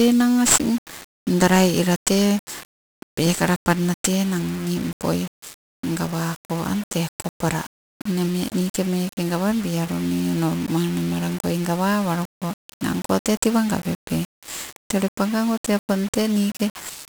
enang asing, darai ela, te pekala panna tee enang nimmpoi gawako ante tee copra nnemek nii meke gawabialuko nii onolimano namalagoi gawawaluko, ninanko te tewa gawepe. Tee ule pagago te opon tee niike